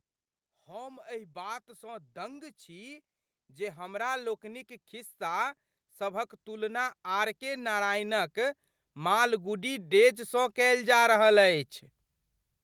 हम एहि बातसँ दङ्ग छी जे हमरा लोकनिक खिस्सा सभक तुलना आर.के. नारायणक मालगुडी डेजसँ कएल जा रहल अछि!